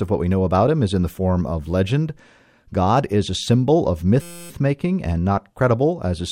of what we know about him is in the form of legend. God is a symbol of myth making and not credible as a